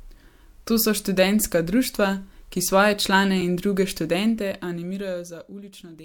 To so študentska društva, ki svoje člane in druge študente animirajo za ulično